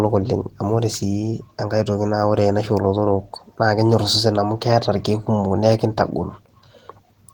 oleng' amu ore sii enkae toki naa ore eniasho oo lotorok naake enyor osesen amu keeta irkeek kumok nae kintagol.